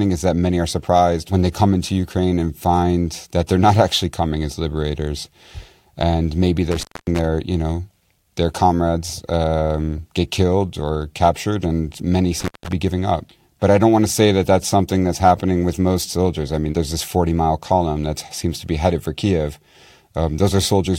is that many are surprised when they come into Ukraine and find that they're not actually coming as liberators, and maybe they're their, you know, their comrades um, get killed or captured, and many seem be giving up. But I don't want to say that that's something that's happening with most soldiers. I mean, there's this 40 mile column that seems to be headed for Kiev. Um, those are soldiers